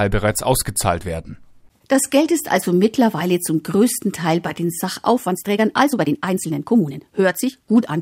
bereits ausgezahlt werden. Das Geld ist also mittlerweile zum größten Teil bei den Sachaufwandsträgern, also bei den einzelnen Kommunen. Hört sich gut an,